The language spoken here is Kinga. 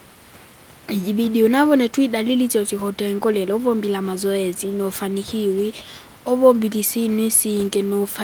ijibidi uvune twidalili syo sikutengulila uvombile amazoezi nufanikiwi. Uvomile isinu isindi